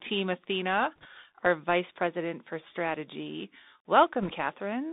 Team Athena, our Vice President for Strategy. Welcome, Catherine.